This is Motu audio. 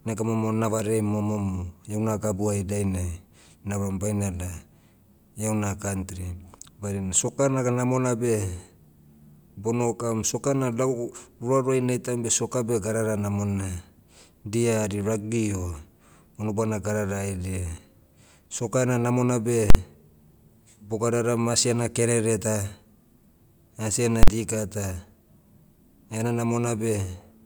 nega momo navarea momom, heuna gabuai dainai, nauram bainala, iauna kantri. Badina soccer naga namona beh, bono kam soccer na lau, roaroai naitaim beh soccer beh gadara namona. Dia adi rugby o, unubana gadara haidia. Soccer ena namona beh, bogadaram asena kerere ta, asena dika ta, ena namona beh,